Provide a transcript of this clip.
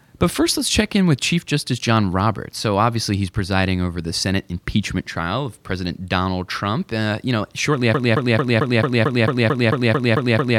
But first, let's check in with Chief Justice John Roberts. So obviously, he's presiding over the Senate impeachment trial of President Donald Trump. Uh, you know, shortly after